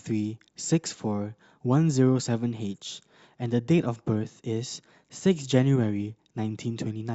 three six four one zero seven H and date of birth is six January nineteen twenty